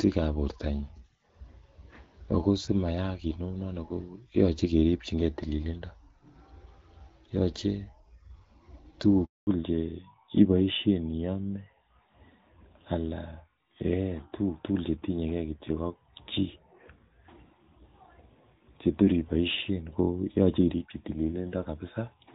bortanyin ako simyaak kounon koyoche keripchingee tililindo, yoche tuguk tugul cheiboisien iyome alan eeh tuguk tugul chetinyeege kityok ak chii, chetor iboisien koyoche iripchi tililindo kabsa